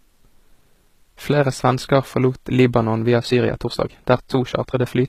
Flere svensker forlot Libanon via Syria torsdag, der to chartrede fly